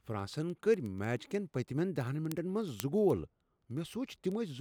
فر٘انسن کٔرۍ میچ كین پتِمین دہن مِنٹن منز زٕ گول !مے٘ سوٗنچ تِم ٲسۍ